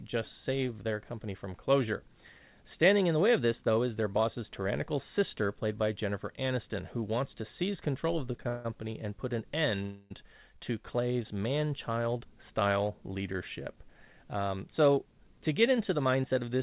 just save their company from closure. Standing in the way of this, though, is their boss's tyrannical sister, played by Jennifer Aniston, who wants to seize control of the company and put an end to Clay's man child style leadership. Um, so to get into the mindset of this